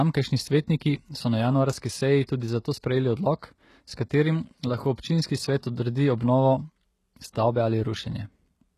Tamkajšnji svetniki so na januarski seji tudi zato sprejeli odlok, s katerim lahko občinski svet odredi obnovo stavbe ali rušenje.